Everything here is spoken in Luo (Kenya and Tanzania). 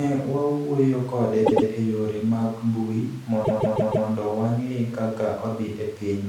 wawuoyokode e yore mag mbui mondowange kaka odhi e piny